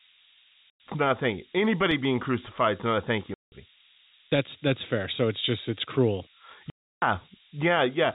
it's not a thank you. Anybody being crucified is not a thank you movie. That's that's fair. So it's just it's cruel. Yeah, yeah, yeah.